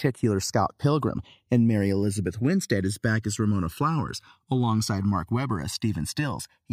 titular Scott Pilgrim, and Mary Elizabeth Winstead is back as Ramona Flowers, alongside Mark Webber as Stephen Stills.